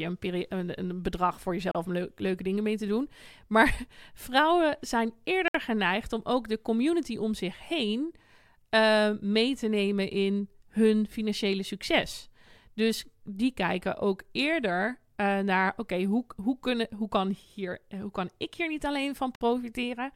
je een, een, een bedrag voor jezelf om leuke dingen mee te doen. Maar vrouwen zijn eerder geneigd om ook de community om zich heen eh, mee te nemen in hun financiële succes. Dus die kijken ook eerder eh, naar: oké, hoe, hoe, kunnen, hoe, kan hier, hoe kan ik hier niet alleen van profiteren?